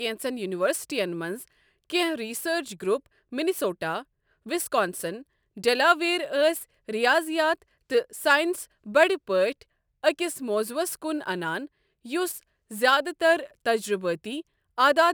كینژن یوٗنوسٹین منز کٮ۪نٛہہ research group, Minnesota, Wisconsin, Delaware, ٲسۍ رِیٲضیات تہٕ ساینس بٕڈِ پٲٹھۍ اكِس موضوٗعس كُن انان یُس زیادٕ تر تجربٲتی عاداد